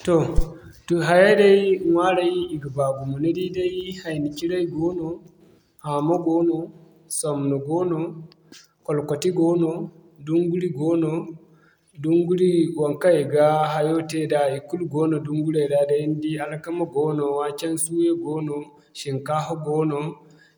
Toh, to hayay day ŋwaaray i ga baa gumo ni di day Haini-ciray goono, Hamo goono, Somno goono, kwalkwati goono, Dunguri goono, Dunguri waŋkaŋ i ga hayo te da ikulu goono dunguray ra ni di Alkama goono Waken-suya goono, Shinkafa goono,